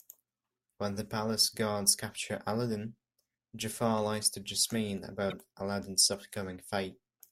When the palace guards capture Aladdin, Jafar lies to Jasmine about Aladdin's upcoming fate.